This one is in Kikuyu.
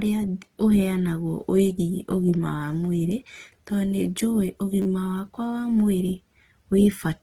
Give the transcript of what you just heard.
ũrĩa ũheanagũo wĩgiĩ ũgima wa mũĩrĩ tondũ nĩ njũi ũgima wakwa wa mwĩrĩ wĩ bata